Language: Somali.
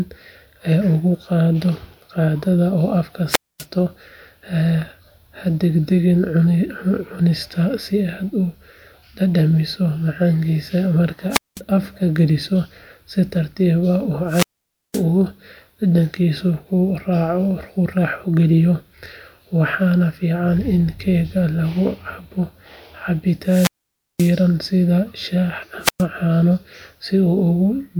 ugu qaado qaaddada oo afka Ha degdegin cunista, si aad u dhadhamiso macaanidiisa. Marka afka geliso, si tartiib ah u uu dhadhankiisu kuu raaxo geliyo. Waxaa fiican in keegga lagu cabo cabitaan diirran sida shaah caano si uu uga